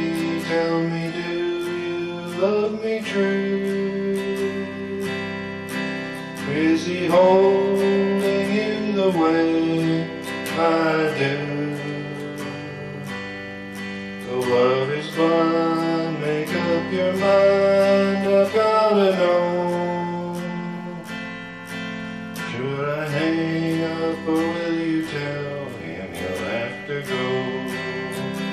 me, tell me, do you love me true? Is he holding you the way? hiding The world is blind, make up your mind I've gotta know Should I hang up or will you tell him you'll have to go